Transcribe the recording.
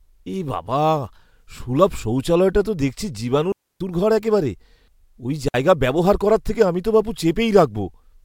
এবাবা, সুলভ শৌচালয়টা তো দেখছি জীবাণুর আঁতুড়ঘর একেবারে! ওই জায়গা ব্যবহার করার থেকে আমি তো বাপু চেপেই রাখবো।